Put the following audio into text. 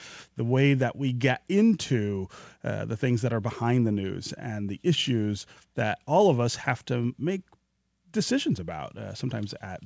the way that we get into uh, the things that are behind the news and the issues that all of us have to make decisions about, uh, sometimes at